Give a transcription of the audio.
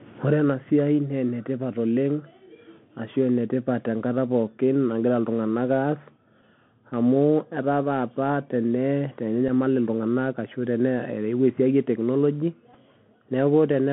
ore ena siia naa ene tipat oleng ashu enetipat oleng enkata pookin nagira iltunganak aas, amu etaa taata tenenayamal iltunganak. amu eewuo esiai e technology neeku teneta